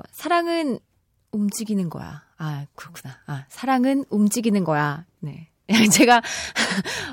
사랑은 움직이는 거야. 아, 그렇구나. 아, 사랑은 움직이는 거야. 네. 제가